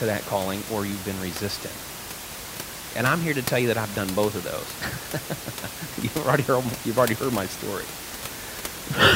to that calling or you've been resistant. And I'm here to tell you that I've done both of those. you've, already heard, you've already heard my story.